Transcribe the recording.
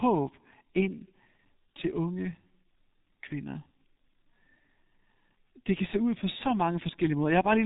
håb ind til unge kvinder. Det kan se ud på så mange forskellige måder. Jeg har bare lige